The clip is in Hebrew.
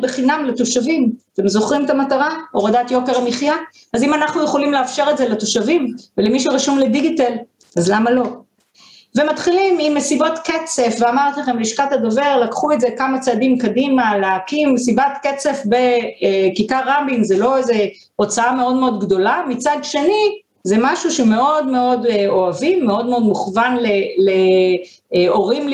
בחינם לתושבים. אתם זוכרים את המטרה? הורדת יוקר המחיה? אז אם אנחנו יכולים לאפשר את זה לתושבים ולמי שרשום לדיגיטל, אז למה לא? ומתחילים עם מסיבות קצף, ואמרתי לכם, לשכת הדובר לקחו את זה כמה צעדים קדימה, להקים מסיבת קצף בכיכר רבין, זה לא איזה הוצאה מאוד מאוד גדולה, מצד שני זה משהו שמאוד מאוד אה, אוהבים, מאוד מאוד מוכוון להורים אה,